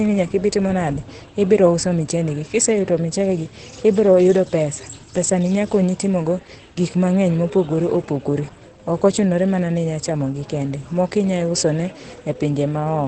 ni nyaka idhi tomonde ibiro uso michendigi. Kiseuto michelegi ibiro yudo pesa pesani nyakonyi timogo gik mang'eny mopogore opogore ok ochunoni inya ma chamogi kende moko inya usone epinje maoko.